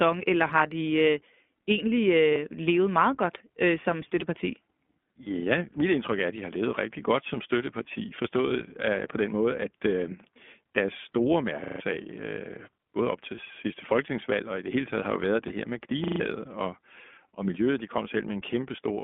eller har de øh, egentlig øh, levet meget godt øh, som støtteparti? Ja, mit indtryk er, at de har levet rigtig godt som støtteparti, forstået øh, på den måde, at øh, deres store mærkesag, øh, både op til sidste folketingsvalg og i det hele taget, har jo været det her med klimaet og og miljøet, de kom selv med en kæmpe stor